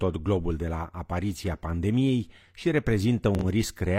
tot globul de la apariția pandemiei și reprezintă un risc real